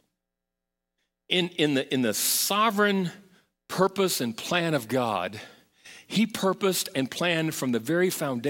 in, in, the, in the sovereign purpose and plan of God, He purposed and planned from the very foundation